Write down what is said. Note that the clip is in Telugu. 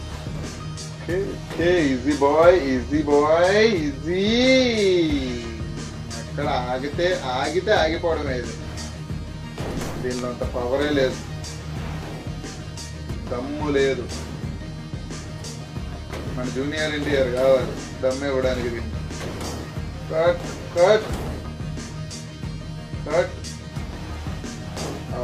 Okay, okay, easy boy, easy boy, easy. ఇక్కడ ఆగితే ఆగితే ఆగిపోవడం ఇది దీనిలో అంత పవరే లేదు దమ్ము లేదు మన జూనియర్ ఎన్టీఆర్ కావాలి దమ్మే ఇవ్వడానికి దీన్ని కట్ కట్ కట్